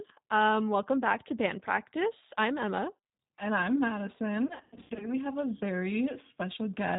Um, welcome back to Band Practice. I'm Emma. And I'm Madison. And today we have a very special